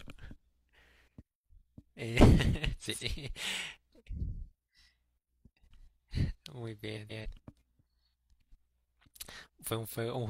Eh, sí, muy bien. Fue un, fue un